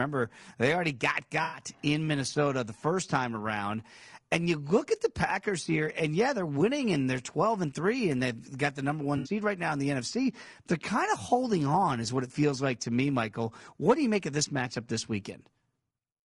Remember, they already got got in Minnesota the first time around, and you look at the Packers here, and yeah, they're winning and they're 12 and 3, and they've got the number one seed right now in the NFC. They're kind of holding on, is what it feels like to me, Michael. What do you make of this matchup this weekend?